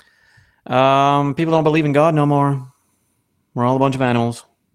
Um, people don't believe in God no more. We're all a bunch of animals,